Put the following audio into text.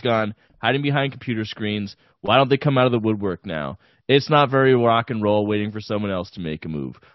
gone? Hiding behind computer screens. Why don't they come out of the woodwork now? It's not very rock and roll waiting for someone else to make a move.